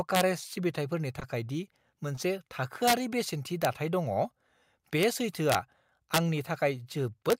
brokerage सिबिथाइफोरनि थाखाय दि मोनसे थाखोआरि बेसेननि दाथाइ दङ, बे सैथोआ आंनि थाखाय जोबोद